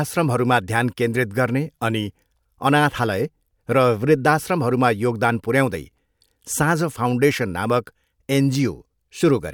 वृद्धाश्रमहरूमा ध्यान केन्द्रित गर्ने अनि अनाथालय र वृद्धाश्रमहरूमा योगदान पुर्याउँदै साँझ फाउन्डेसन नामक एनजिओ सुरु गरे।